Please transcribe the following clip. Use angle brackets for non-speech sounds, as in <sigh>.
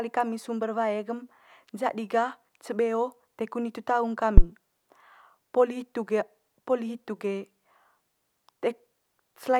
kali kami sumber wae gem, jadi gah ce beo teku nitu taung kami. Poli hitu ge poli hitu ge <unintelligible> selain